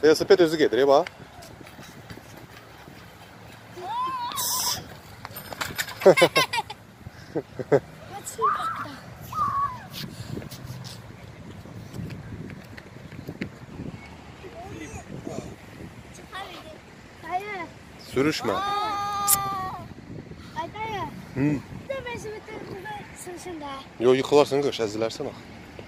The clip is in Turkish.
내가 스페드 쓰게 내려봐. Sürüşme. Aytaya. Hı. Yo yıkılarsın kış, ezilersin ha.